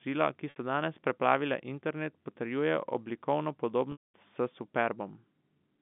vozila, ki so danes preplavile internet, potrjujejo oblikovno podobnost s superbom.